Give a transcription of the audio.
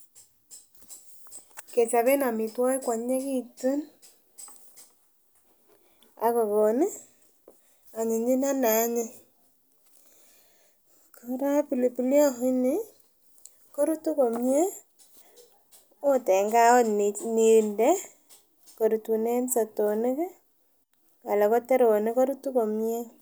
kechoben amitwogik koanyinyekitun akokon ih onyinyindo ne anyin kora pilipili hoho ni korutu komie ot en gaa ot ninde korutunen sotonik ih ana ko teronik korutu komie